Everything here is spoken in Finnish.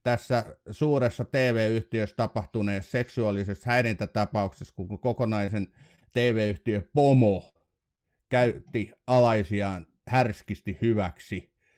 tässä suuressa TV-yhtiössä tapahtuneessa seksuaalisessa häirintätapauksessa, kun kokonaisen TV-yhtiön pomo käytti alaisiaan härskisti hyväksi,